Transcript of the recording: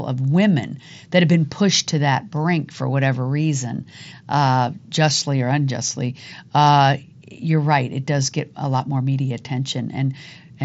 of women that have been pushed to that brink for whatever reason uh, justly or unjustly uh, you're right. It does get a lot more media attention, and